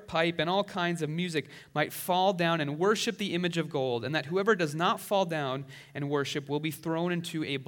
pipe, and all kinds of music might fall down and worship the image of gold, and that whoever does not fall down and worship will be thrown into a